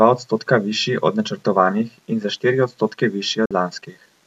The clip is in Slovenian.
dva odstotka višji od načrtovanih in za štiri odstotke višji od lanskih.